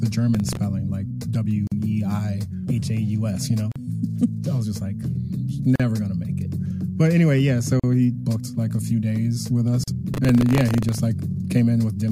the German spelling, like W E I H A U S, you know? I was just like, never gonna make it. But anyway, yeah, so he booked like a few days with us. And yeah, he just like came in with